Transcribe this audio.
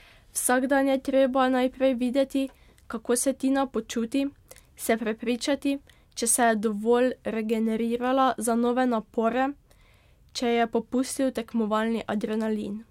Vsak dan je treba najprej videti, kako se Tina počuti, se prepričati, če se je dovolj regenerirala za nove napore, če je popustil tekmovalni adrenalin.